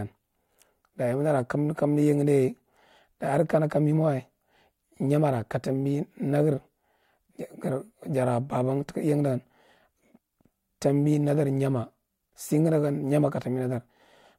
daye nera kandi yaye danye adi kana me ma wa, thyama ra ka tambi nagres jara babn tika iyan dan tambi madar lthyama sigu da yan tambi viadar lthyama